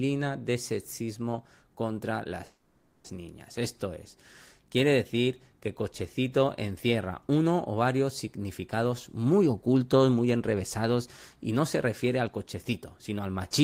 de sexismo contra las niñas. Esto es, quiere decir que cochecito encierra uno o varios significados muy ocultos, muy enrevesados, y no se refiere al cochecito, sino al machismo